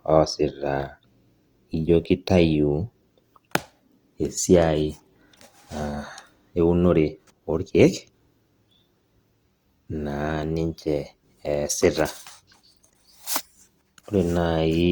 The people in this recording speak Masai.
oosita ijo kitayu esiai eunore orkeek, naa ninche eesita. Ore nai